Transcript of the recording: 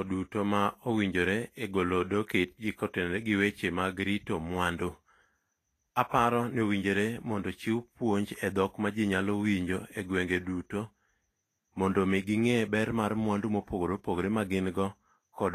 duto ma owinjore mar golo odok e it jii kotenore gi weche mag rito mwandu. Aparo ni owinjore mondo ochiw puonj e dhok ma jii nyalo winjo e gwenge duto mondo mi ginge ber mar mwandu mopogore opogore ma gin go kod